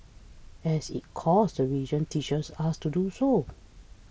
as its core the religion teaches us to do sore